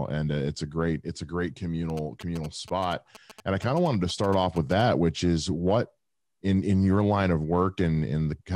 and uh, it's a great it's a great communal communal spot. And I kind of wanted to start off with that, which is what in in your line of work and in the kind